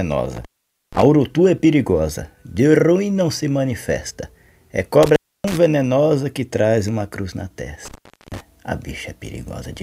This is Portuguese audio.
Venenosa. urutu é perigosa, de ruim não se manifesta. É cobra venenosa que traz uma cruz na testa, A bicha é perigosa